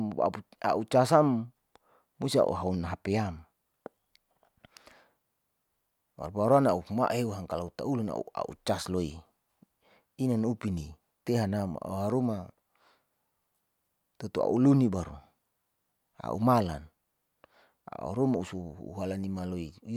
a'u casam musi a'u haon hpyam kalo itaulun a'u cas loi inana upin tehanam aruma tutu a'u luni baru a'u malat a'u rumo usu huala nimaloi